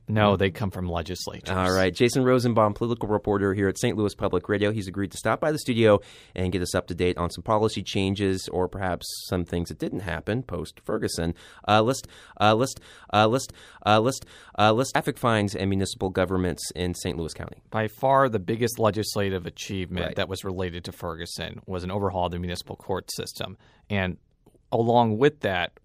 no, mm-hmm. they come from legislatures. All right. Jason Rosenbaum, political reporter here at St. Louis Public Radio, he's agreed to stop by the studio and get us up to date on some policy changes or perhaps some things that didn't happen post Ferguson. Uh, let's traffic fines and municipal governments in St. Louis County. By far, the biggest legislative achievement right. that was related to Ferguson was an overhaul of the municipal court system. And along with that